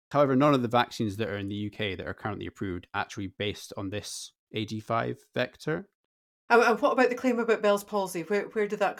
However, none of the vaccines that are in the UK that are currently approved actually based on this AD5 vector. And what about the claim about Bell's palsy? Where, where did that